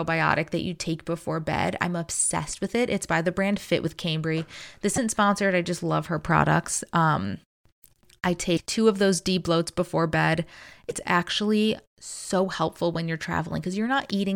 probiotic that you take before bed. I'm obsessed with it. It's by the brand Fit with Cambry. This isn't sponsored. I just love her products. Um, I take two of those debloats before bed it's actually so helpful when you're traveling because you're not eating